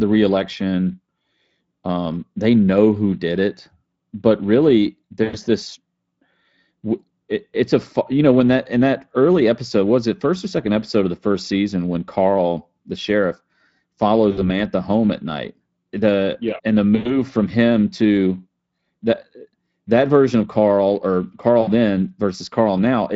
the reelection, um, they know who did it, but really, there's this it, it's a you know when that in that early episode was it first or second episode of the first season when Carl the sheriff follows Amantha home at night the yeah. and the move from him to that that version of Carl or Carl then versus Carl now